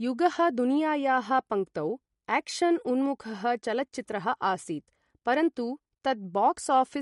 युगः दुनियायाः पङ्क्तौ एक्शन उन्मुखः चलच्चित्रः आसीत्, परन्तु तत् बाक्स ऑफिस